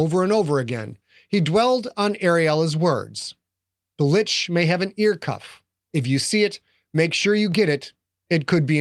over and over again, he dwelled on Ariella's words. The Lich may have an ear cuff. If you see it, make sure you get it. It could be